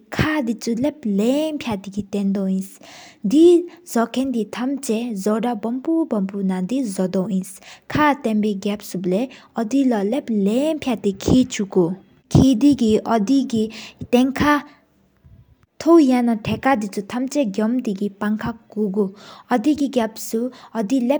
ཨོ་དི་གི་ཁག་དི་ཆུ་ལབ་ལམ་ཕྱ་ཏེ་གི་ཐེན་ཏེོ་ཨིན། དེ་ཟོ་ཀཱན་དི་ཐམ་ཅ་ཟོ་དྲ་བཱམ་པོ་བཱམ་པོ་ན། ཟོ་ད། ཨིན་། ཁག་ཐེན་དི་མེ་ཡོ་ཆུབ་ལེ། ཨོ་དི་ལོ་ལབ་ལྷམ་ཕྱ་ཏེ་གི་ཀི་ཆུ་ཁུ། ཀི་དེ་གི་ཨོ་དི་ཐང་ཀ་ཐོ་མེ་ཡོ་ག་ན་ཡན་ཐ་ཀ། དི་ཆུ་ ཐམ་ཅ་ཀོམ་དེ་གི་ཐམ་ཅ། པང་ཀ་ཀོ་གུ་ཨོ་དི་གི་གབ་ཟུ་ཨོ་དི་ལབ།